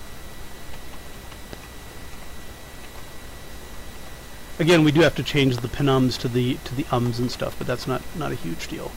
Again, we do have to change the penums to the to the ums and stuff, but that's not not a huge deal.